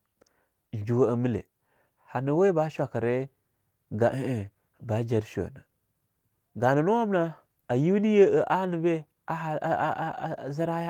eing juwa'a mile, hanah we ba shwakire ga'a eing ba jar shohna gananu amna a yune yi'a anabe a ha a-a-a ziraya